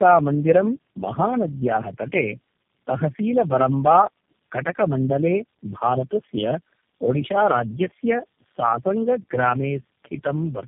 महानद्याः तटे, तहसीलबरम्बा, कटकमण्डले, भारतस्य ओडिशाराज्यस्य सासङ्गग्रामे स्थितं